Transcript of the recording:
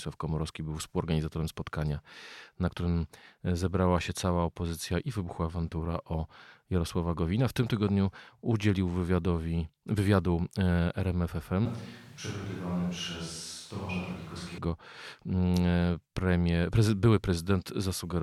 Komorowski był współorganizatorem spotkania, na którym e, zebrała się cała opozycja i wybuchła awantura o Jarosława Gowina. W tym tygodniu udzielił wywiadowi, wywiadu e, RMFFM, przepytywany przez Tomasza Terlikowskiego premier, prezy, były prezydent zasugerował,